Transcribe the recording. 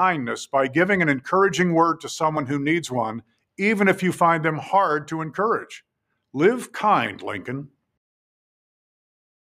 kindness by giving an encouraging word to someone who needs one, even if you find them hard to encourage. Live kind, Lincoln.